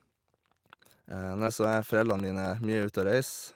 Når jeg så er foreldrene mine mye ute og reiser.